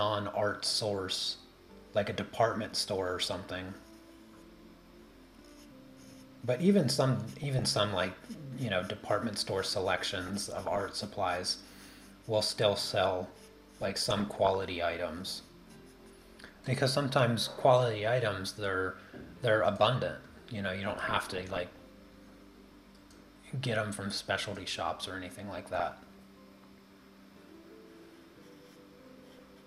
non-art source, like a department store or something. But even some, even some like you know department store selections of art supplies will still sell like some quality items because sometimes quality items they're they're abundant you know you don't have to like get them from specialty shops or anything like that